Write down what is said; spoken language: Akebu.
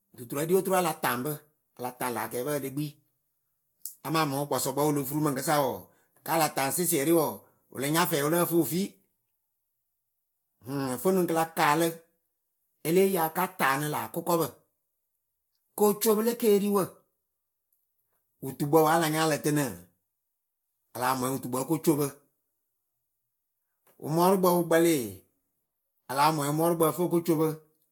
duturǝ ɖi oturu a la taŋ bɨ. A la taŋ la akɛɛpǝ e le kpi. Amaa mɨŋ wɨkpɔsɔkpǝ wɨ lo furu mɨŋkɨsa wɔɔ, kalataŋ sɩsɩɛrɩ wɔɔ, wɨ lɨŋ nya fɛɛ wɨ lǝ ǝ fɨ wɨ fi. ɨhɨŋ ǝfɨnuŋ kɨla kaalɨ. E lée yi aka taanɨ la akʊkɔpǝ kocopɨ le keeriwǝ. wɨtukpǝ wǝ a la nya ǝ lǝ tɨnɨ, a lah mwɛŋ wɨtukpǝ oko co pɨ. Wɨmɔɔrɨkpǝ wɨ kpɛlɩ, a lah mwɛŋ wɨmɔɔrɨkpǝ ǝ fɨ oko co pɨ.